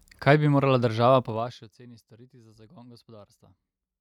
Kaj bi morala država po vaši oceni storiti za zagon gospodarstva?